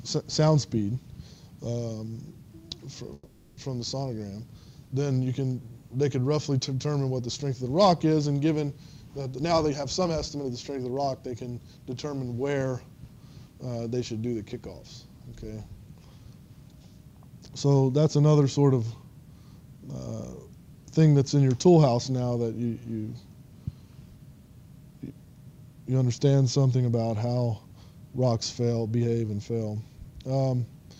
sound speed. Um, from the sonogram, then you can they could roughly determine what the strength of the rock is, and given that now they have some estimate of the strength of the rock, they can determine where uh, they should do the kickoffs. Okay. So that's another sort of uh, thing that's in your toolhouse now that you, you you understand something about how rocks fail, behave, and fail. Um,